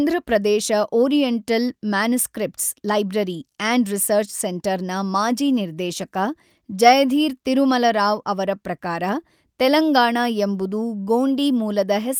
Andhra Pradesh oriental manuscripts library and research ಸೆಂಟರ್‌ನ ಮಾಜಿ ನಿರ್ದೇಶಕ ಜಯಧಿರ್ ತಿರುಮಲ ರಾವ್ ಅವರ ಪ್ರಕಾರ, ತೆಲಂಗಾಣ ಎಂಬುದು ಗೋಂಡಿ ಮೂಲದ